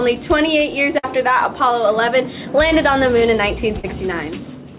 Only 28 years after that, Apollo 11 landed on the moon in 1969.